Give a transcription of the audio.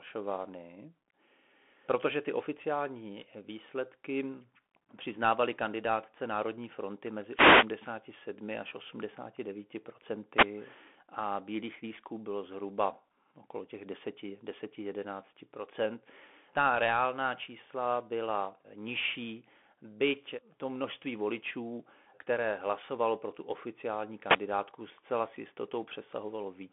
sfalšovány, protože ty oficiální výsledky přiznávali kandidátce Národní fronty mezi 87 až 89 procenty a bílých lísků bylo zhruba okolo těch 10-11 Ta reálná čísla byla nižší, byť to množství voličů které hlasovalo pro tu oficiální kandidátku, zcela s jistotou přesahovalo víc